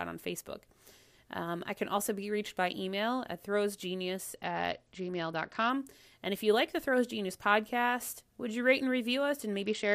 on Facebook. Um, I can also be reached by email at throwsgenius at gmail.com. And if you like the Throws Genius podcast, would you rate and review us and maybe share